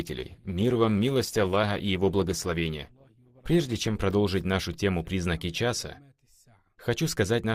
зрителей. Мир вам, милость Аллаха и Его благословения. Прежде чем продолжить нашу тему «Признаки часа», хочу сказать